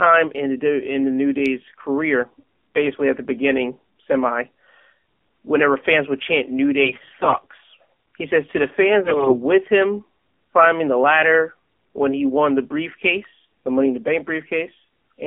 time in the in the New Day's career, basically at the beginning, semi, whenever fans would chant New Day Sucks, he says to the fans that were with him climbing the ladder when he won the briefcase, the Money in the Bank briefcase,